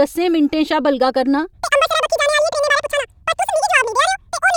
दसें मिंटें शा बलगा करनां ते अमृतसरै बक्खी जाने आह्लियें ट्रेनें बारै पुच्छा नां पर तुस मिगी जोआब नेईं देआ दे ओ ते होरनें